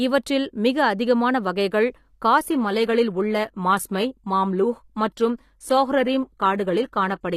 இவற்றில், மிக அதிகமான வகைகள் காசி மலைகளில் உள்ள மாஸ்மை, மாம்லூ மற்றும் சோஹ்ரரிம் காடுகளில்